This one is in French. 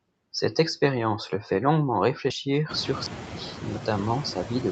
Cette expérience le fait longuement réfléchir sur vie, notamment sa vie de